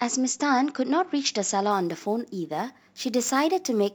as Miss Tan could not reach the seller on the phone either she decided to make a